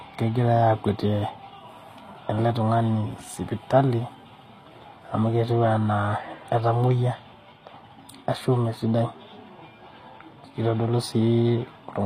kegirai akuetie ele tung'ani sipitali, amu ketiu enaa etamoyia ashu mesidai. Kitodolu si